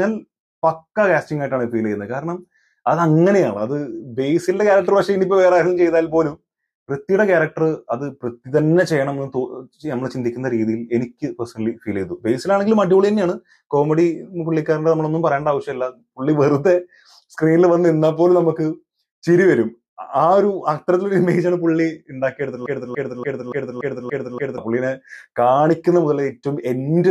പക്ക casting ആയിട്ടാണ് feel ചെയ്യുന്നത് കാരണം അത് അങ്ങനെയാണ് അത് ബേസിലിന്റെ ക്യാരക്ടർ പക്ഷേ ഇനിയിപ്പോൾ വേറെ ആരെങ്കിലും ചെയ്താൽ പോലും പൃഥ്വിയുടെ ക്യാരക്ടർ അത് പൃഥ്വി തന്നെ ചെയ്യണം എന്ന് നമ്മൾ ചിന്തിക്കുന്ന രീതിയിൽ എനിക്ക് പേഴ്സണലി ഫീൽ ചെയ്തു ബേസിലാണെങ്കിലും അടിപൊളി തന്നെയാണ് കോമഡി പുള്ളിക്കാരൻ്റെ നമ്മളൊന്നും പറയേണ്ട ആവശ്യമില്ല പുള്ളി വെറുതെ സ്ക്രീനിൽ വന്ന് നിന്നാൽ പോലും നമുക്ക് ചിരി വരും ആ ഒരു അത്തരത്തിലൊരു ഇമേജാണ് പുള്ളി ഉണ്ടാക്കിയെടുത്തിട്ടുള്ളത് പുള്ളിനെ കാണിക്കുന്ന മുതൽ ഏറ്റവും എൻഡ്